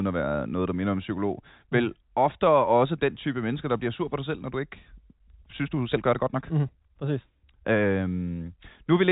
at være noget, der minder om en psykolog, vel mm. ofte også den type mennesker, der bliver sur på dig selv, når du ikke synes, du selv gør det godt nok. Mm-hmm. Præcis. Øhm, nu er vi